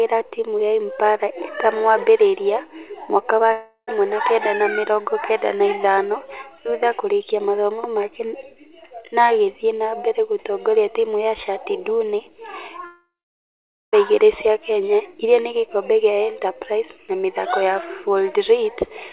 timũ ya impala eta mwambĩrĩrĩria (raini ya thutha) mwaka wa ĩmwe na kenda na mĩrongo kenda na ithano thutha kũrĩkia mathomo make na agĩthie na mbere gũtongoria timũ ya shati ndune. igĩrĩ cia kenya iria nĩ gikobe gĩa Enterprise na mĩthako ya floodlit